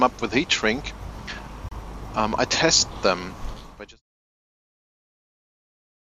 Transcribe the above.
up with heat shrink, um, I test them by just plugging in six batteries.